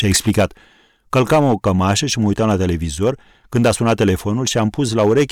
a explicat, Călcam o cămașă și mă uitam la televizor când a sunat telefonul și am pus la ureche